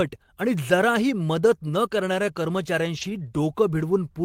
आणि जराही मदत न करणाऱ्या कर्मचाऱ्यांशी डोकं भिडवून